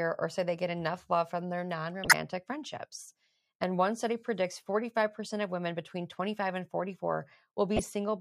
or say they get enough love from their non romantic friendships. And one study predicts 45% of women between 25 and 44 will be single